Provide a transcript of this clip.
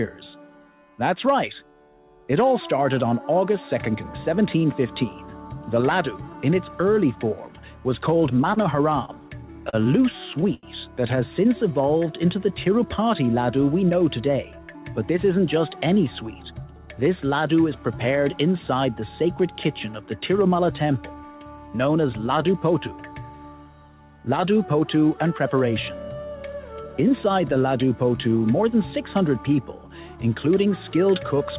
years? That's right! It all started on August 2nd, 1715. The Ladu, in its early form, was called Manoharam, a loose sweet that has since evolved into the Tirupati Ladu we know today. But this isn't just any sweet. This Ladu is prepared inside the sacred kitchen of the Tirumala temple, known as Ladu Potu. Ladu Potu and preparation. Inside the Ladu Potu, more than 600 people, including skilled cooks